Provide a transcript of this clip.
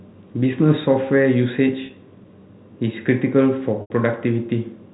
business software usage is critical for productivity